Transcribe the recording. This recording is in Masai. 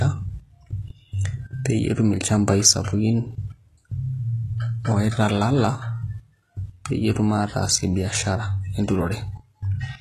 peyie etum ilchambai sapukin oitalala peyie etum aataasie biashara enturore,